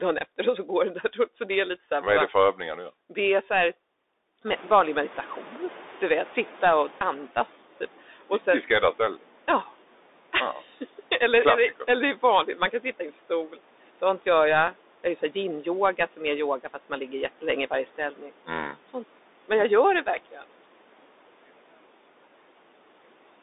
dagen efter och så går det där runt. Så det är lite så här... Vad är det för övningar du gör? Det är så här, vanlig meditation du vet, sitta och andas. Typ. Och I, sen, I skräddarställning? Ja. ja. eller, Klassiker. eller, eller vanligt, man kan sitta i en stol. Sånt gör jag. Jag gör yin-yoga som är yoga fast man ligger jättelänge i varje ställning. Mm. Sånt. Men jag gör det verkligen. Är det här en konsekvens Alltså